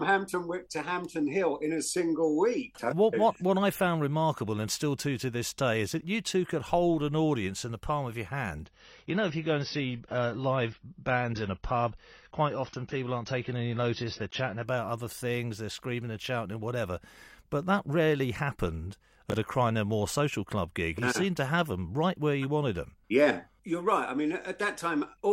Hampton Wick to Hampton Hill in a single week. Uh, what, what, what I found remarkable and still too to this day is that you two could hold an audience in the palm of your hand. You know, if you go and see uh, live bands in a pub, quite often people aren't taking any notice. They're chatting about other things, they're screaming and shouting and whatever. But that rarely happened at a Cry No More social club gig. You seemed to have them right where you wanted them. Yeah, you're right. I mean, at that time, all